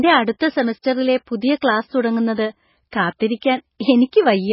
എന്‍റെ അടുത്ത സെമസ്റ്ററിലെ പുതിയ ക്ലാസ് തുടങ്ങുന്നത് കാത്തിരിക്കാൻ എനിക്ക് വയ്യ